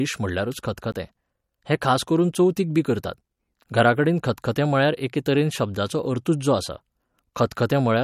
Dish म्हणल्यारूच खतखतें. हें खास करून चवथीकबी करतात. घरा कडेन खतखतें म्हळ्यार एके तरेन शब्दाचो अर्थूच जो आसा, खतखतें म्हळ्यार